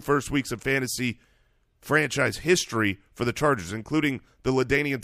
first weeks of fantasy franchise history for the Chargers, including the LaDainian